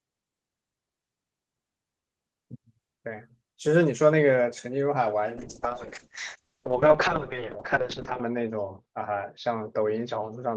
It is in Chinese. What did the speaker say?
对，其实你说那个《沉浸如海》，我还当时我没有看过电影，我看的是他们那种啊、像抖音、小红书上